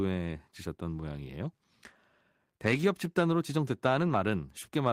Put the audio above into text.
궁금해지셨던 모양이에요. 대기업 집단으로 지정됐다는 말은 쉽게